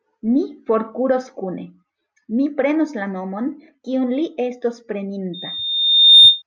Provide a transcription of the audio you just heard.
Ni forkuros kune: mi prenos la nomon, kiun li estos preninta.